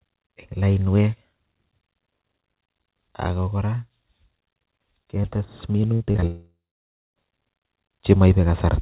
eng' lainwek, ago kora, ketes minutik che maibe kasarta